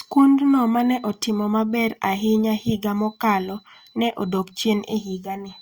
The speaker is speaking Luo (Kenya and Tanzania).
Skundno ma ne otimo maber ahinya higa mokalo ne odok chien e higani.